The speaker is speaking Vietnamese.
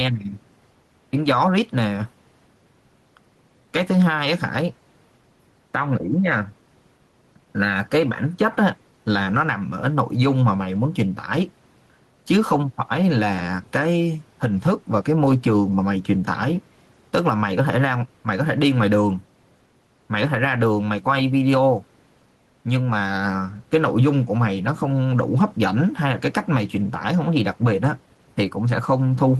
nè, tiếng gió rít nè cái thứ hai á Khải tao nghĩ nha là cái bản chất á là nó nằm ở nội dung mà mày muốn truyền tải chứ không phải là cái hình thức và cái môi trường mà mày truyền tải tức là mày có thể ra mày có thể đi ngoài đường mày có thể ra đường mày quay video nhưng mà cái nội dung của mày nó không đủ hấp dẫn hay là cái cách mày truyền tải không có gì đặc biệt á thì cũng sẽ không thu